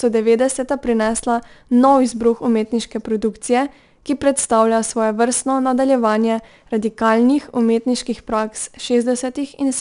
so devetdeseta prinesla nov izbruh umetniške produkcije, ki predstavlja svojevrstno nadaljevanje radikalnih umetniških praks šestdesetih in